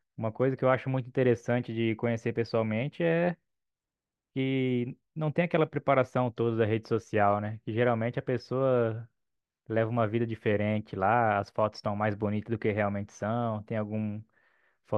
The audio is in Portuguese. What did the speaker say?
uma coisa que eu acho muito interessante de conhecer pessoalmente é que não tem aquela preparação toda da rede social, né? Que geralmente a pessoa leva uma vida diferente lá, as fotos estão mais bonitas do que realmente são, tem algum